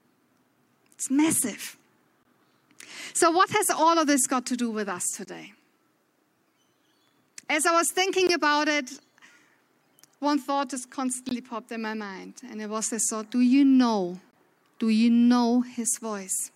It's massive. So, what has all of this got to do with us today? As I was thinking about it, one thought just constantly popped in my mind, and it was this thought Do you know? Do you know his voice?